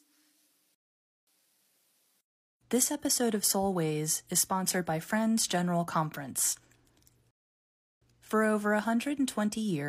This episode of Soulways is sponsored by Friends General Conference. For over 120 years,